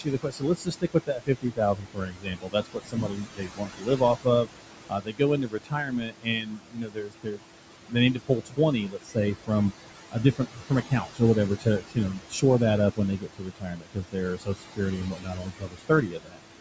you the question. So let's just stick with that fifty thousand for an example. That's what mm-hmm. somebody mm-hmm. they want to live off of. Uh, they go into retirement, and you know there's they're they need to pull 20 let's say from a different from accounts or whatever to, to you know shore that up when they get to retirement because their social security and whatnot only covers 30 of that